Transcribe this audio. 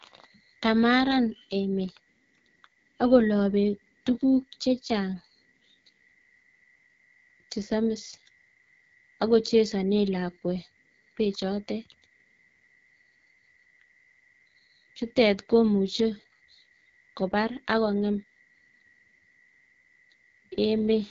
Kamaran emet ako loi beek tuguuk chechang chesamis ako chesane lakwet bechotet. Chutet komuchei kobaar ak kongem emet.